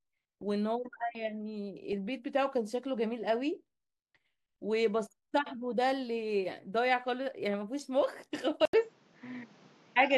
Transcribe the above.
وان هو بقى يعني البيت بتاعه كان شكله جميل قوي وبس صاحبه ده اللي ضايع خالص يعني ما فيهوش مخ خالص حاجه